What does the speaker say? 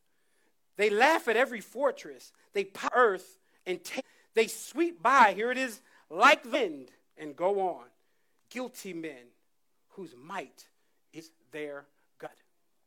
They laugh at every fortress. They pile earth and take They sweep by, here it is, like wind, and go on. Guilty men whose might is their